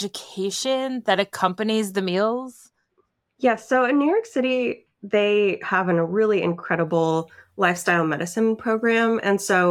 education that accompanies the meals? Yes. Yeah, so in New York City, they have a really incredible lifestyle medicine program. And so